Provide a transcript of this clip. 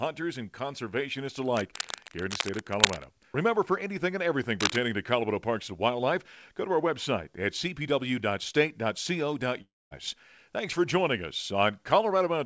hunters and conservationists alike here in the state of Colorado. Remember, for anything and everything pertaining to Colorado Parks and Wildlife, go to our website at cpw.state.co.us. Thanks for joining us on Colorado